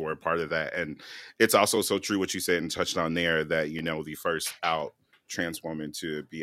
were a part of that. And it's also so true what you said and touched on there that you know the first out trans woman to be